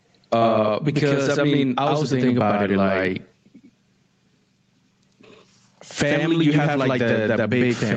Uh, because I mean, I also think about it like family. You have like the the big family,